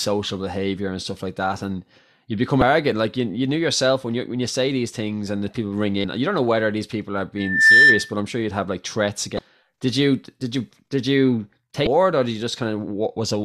antisocial behavior and stuff like that. And you become target. Like you, you knew yourself when you when you say these things and the people ring and you don't know whether these people are being serious, but I'm sure you'd have like threats against Did you did you did you take board, or do you just kind of was a